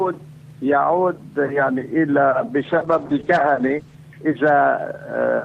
يعود يعني الى بسبب الكهنه اذا آه،